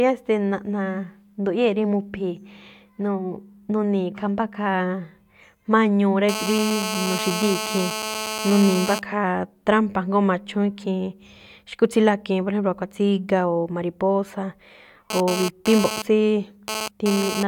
ste̱e̱, na̱ꞌna̱a̱, nduꞌyée̱ rí mu̱phi̱i̱. Nu̱n- nuni̱i̱ kha mbá khaa jma̱á ñuu rá, rí nu̱xi̱díi̱ khii̱n, nuni̱i̱ mbá khaa trampa jngó ma̱chúún ikhiin xkú tsí lákiin. Por ejemplo akuán tsíga o mariposa, o bi̱pí mbo̱. Tsí timii